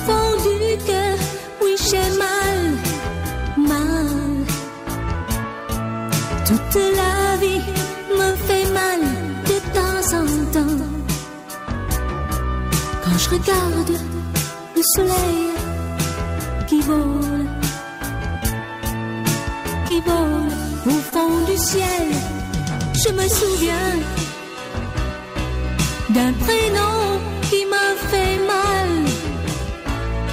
mal, mal. Toute la vie me fait mal de temps en temps. Quand je regarde le soleil qui vole, qui vole au fond du ciel, je me souviens d'un prénom qui m'a fait mal.